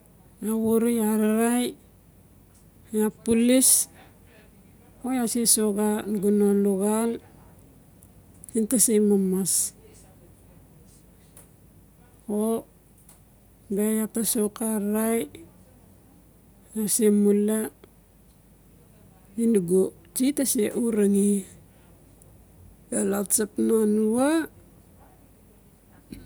No ware arai, iaa pulis o iaa se soxa nugu no luxal siin ta se mamas. O bia iaa ta se sox ararai iaa se mula siin nugu tsi ti se uruge iaa la tsap lan anua,